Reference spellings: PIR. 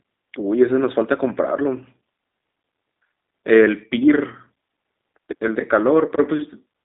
Uy, ese nos falta comprarlo. El PIR, el de calor, pero pues,